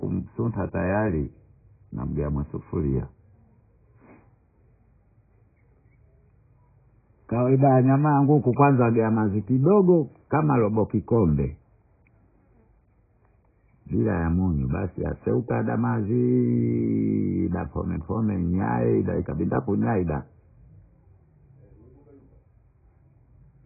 kabindakumsuta teyari namgeamasufuria kawaida ya nyama ya nguku kwanza agea mazi kidogo kama robo kikombe bila ya munyu basi asehuka adamazi dapomepome unyayo daibindakumyayo